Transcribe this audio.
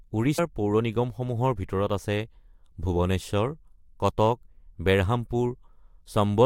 উৰিষ্যাৰ পৌৰ নিগমসমূহৰ ভিতৰত আছে ভুৱনেশ্বৰ, কটক, বেৰহামপুৰ,